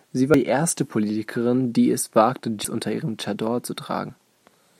Sie war die erste Politikerin, die es wagte, Jeans unter ihrem Tschador zu tragen.